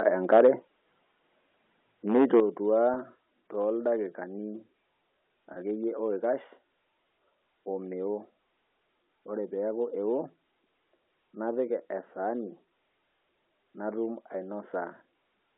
nkaare meitotua to ldakikani akeiye oikaash omeoo. Ore pee aaku eoo napiik esahani natuum ainosa.